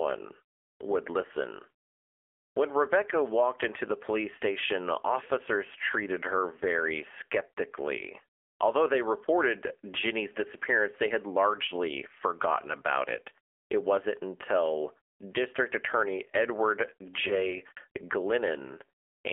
would listen. When Rebecca walked into the police station, officers treated her very skeptically. Although they reported Jenny's disappearance, they had largely forgotten about it. It wasn't until District Attorney Edward J. Glennon